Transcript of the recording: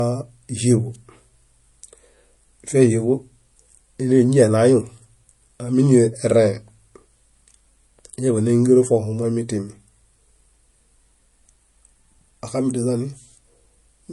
híeḃo, efia éhieḃo iini éñi eɭãyus, amirẽe éñaḃaneyingira fohumo moimitimi. Axamidiaźani